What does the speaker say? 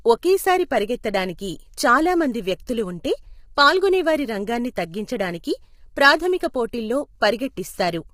ఒకేసారి పరుగెత్తడానికి చాలా మంది వ్యక్తులు ఉంటే, పాల్గొనేవారి రంగాన్ని తగ్గించడానికి ప్రాధమిక పోటీల్లో పరుగెట్టిస్తారు .